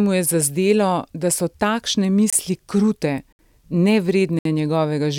mu je zazdelo, da so takšne misli krute, nevredne njegovega